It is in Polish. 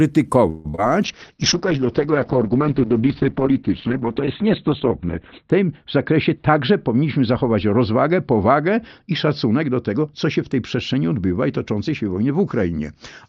krytykować i szukać do tego jako argumentu do bitwy politycznej, bo to jest niestosowne. W tym zakresie także powinniśmy zachować rozwagę, powagę i szacunek do tego, co się w tej przestrzeni odbywa i toczącej się wojnie w Ukrainie.